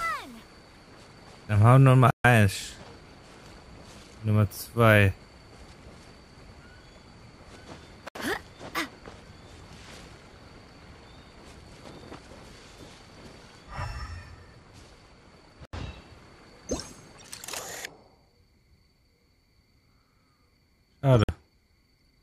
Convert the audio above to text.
Dann haben wir Nummer 1. Nummer 2.